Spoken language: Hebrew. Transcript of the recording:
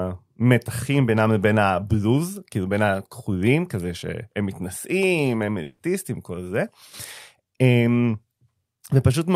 מתחים בינם לבין הבלוז, כאילו בין הכחולים, כזה שהם מתנשאים, הם אליטיסטים, כל זה. אמ, ופשוט